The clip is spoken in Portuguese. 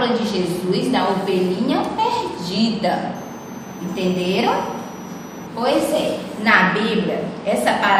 de Jesus da ovelhinha perdida. Entenderam? Pois é, na Bíblia, essa